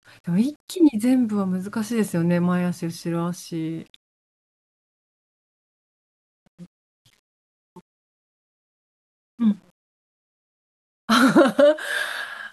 でも一気に全部は難しいですよね。前足、後ろ足。うん。